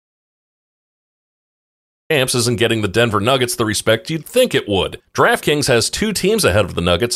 champs isn't getting the Denver Nuggets the respect you'd think it would. DraftKings has two teams ahead of the Nuggets